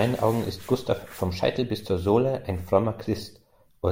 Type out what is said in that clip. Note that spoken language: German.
meinen Augen ist Gustav vom Scheitel bis zur Sohle ein frommer Christ,